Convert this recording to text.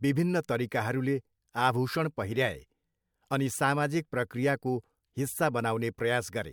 विभिन्न तरिकाहरूले आभूषण पहिऱ्याए अनि सामाजिक प्रक्रियाको हिस्सा बनाउने प्रयास गरे।